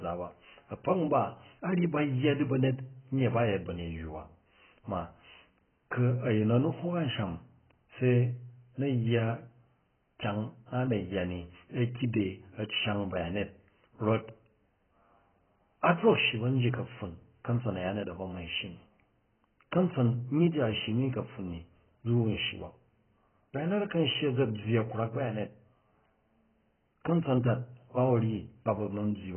ka̱za ba. A̱kpok ruba, a ryi ta yya di ba̱nyet, anye ba yet baneywu ba, ma ku̱ a̱yin mu a̱ni hok amsham, se na yya kyang a na yya ni a̱ kide a̱ aya̱ng ba̱ya̱nyet rot a drok u̱ shyi nji kaptun ka̱tson aya̱nyil a̱ bvo ma̱ shyi mi, kamtson nyyi ji a shyi mi kapfun ni zi wu n shyi ba. Bayanyet a̱ka̱ u shyi a̱za byyi a kwrak ba̱yanye ka̱ntsontat bawo ryi ba bvo ma̱ layyi